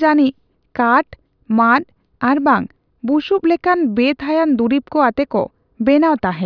ᱡᱟᱹᱱᱤᱡ ᱠᱟᱴᱷ, ᱢᱟᱺᱫᱽ ᱟᱨᱵᱟᱝ ᱵᱩᱥᱩᱵ ᱞᱮᱠᱟᱱ ᱵᱮᱼᱛᱷᱟᱹᱭᱟᱱ ᱫᱩᱨᱤᱵᱠᱚ ᱟᱛᱮ ᱠᱚ ᱵᱮᱱᱟᱣ ᱛᱟᱦᱮᱸᱫ